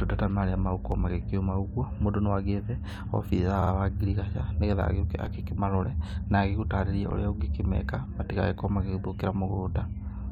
Matunda ta marĩa magũkorwo magĩkĩũma ũguo, mũndũ no agĩethe obithaa wa ngirigaca nĩgetha agĩuke agĩkĩmarore, na agũtarĩrie ũrĩa ũngĩkĩmeka nĩgetha matigakorwo magĩgĩthũkĩra mũgũnda.